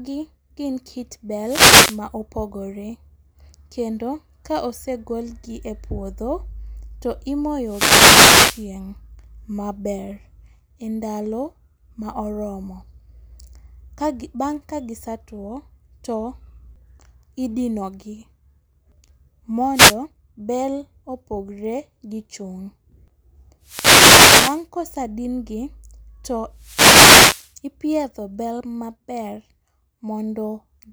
gin kit bel ma opogore. Kendo ka osegol gi e puodho to imoyo gi e chieng' maber. Endalo ma oromo. Bang' kagi setuo to idino gi. Mondo bel opogre gi chung'. Bang' kosedin gi to ipiedho bel maber mondo